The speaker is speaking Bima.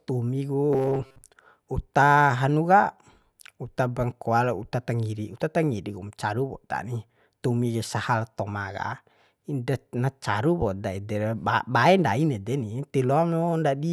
tumi ku uta hanu ka uta bangkol lao uta tangiri uta tangiri kum caru uta ni tumi kai sahal toma ka iden nacaru poda ede bae ndain ede ni ti loamu